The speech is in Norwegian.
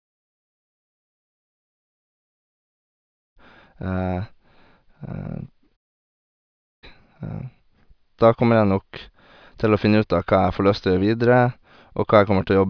Da kommer jeg nok til å finne ut av hva jeg får lyst å gjøre videre, og hva jeg kommer til å